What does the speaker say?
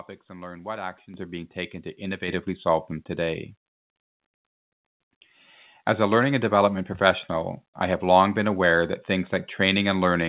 topics and learn what actions are being taken to innovatively solve them today. As a learning and development professional, I have long been aware that things like training and learning